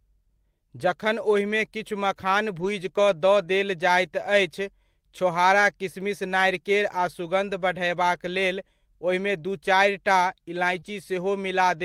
जखन ओहिमे किछु मखान भुजि कऽ दऽ देल जाइत अछि, छोहारा किशमिश नारिकेर आ सुगन्ध बढ़यबाक लेल ओहिमे दू चारिटा इलाइची सेहो मिला